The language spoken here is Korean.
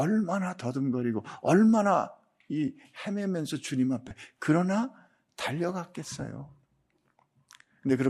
얼마나 더듬거리고 얼마나 이 헤매면서 주님 앞에 그러나 달려갔겠어요. 근데 그렇게